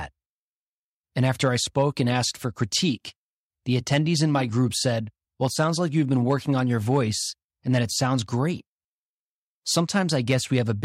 And after I spoke and asked for critique, the attendees in my group said, Well, it sounds like you've been working on your voice and that it sounds great. Sometimes I guess we have